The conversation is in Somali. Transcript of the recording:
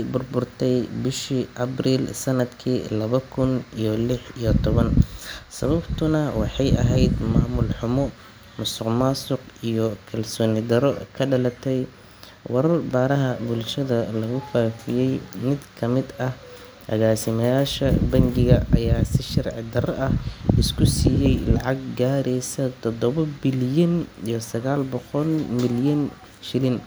burburtay bishii Abriil sanadkii laba kun iyo lix iyo toban, sababtuna waxay ahayd maamul xumo, musuqmaasuq, iyo kalsooni darro ka dhalatay warar baraha bulshada lagu faafiyay. Mid ka mid ah agaasimayaasha bangiga ayaa si sharci darro ah isku siiyay lacag gaaraysa toddobo bilyan iyo sagaal boqol milyan shilin,